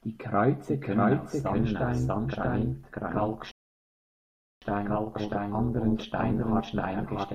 Die Kreuze können aus Sandstein, Granit, Kalkstein oder anderen Steinarten hergestellt